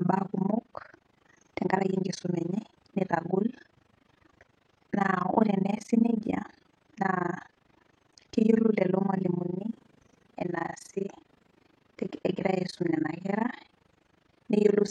ibaa kumok ore naa esi najia naa keyiolou lelo malimuni enesi egirai aisum nena